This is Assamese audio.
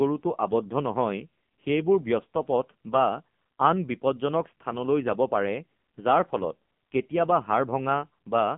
গৰুটো আৱদ্ধ নহয়, সেইবোৰ ব্যস্ত পথ বা আন বিপদজনক স্থানলৈ যাব পাৰে, যাৰ ফলত কেতিয়াবা হাড় ভঙা বা